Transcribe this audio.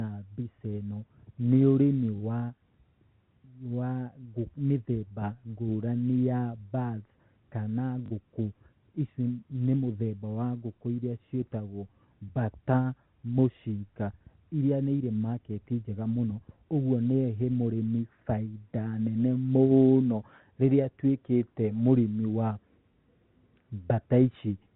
mbica ĩno nĩ ũrĩmi wa mĩthemba ngũrani ya mbata kana ngũkũ. Ici nĩ mũthemba wa ngũkũ iria ciĩtagwo mbata mũcinga. Iria irĩ market njega mũno. Ũguo no ĩhe mũrĩmi baita nene mũno rĩrĩa atuĩkĩte mũrĩmi wa mbata ici